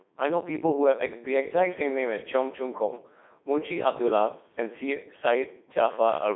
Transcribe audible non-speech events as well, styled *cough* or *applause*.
I know people who have the exact name as Cheong Choong Kong Munshi Abdullah and *unintelligible* Syed Jaafar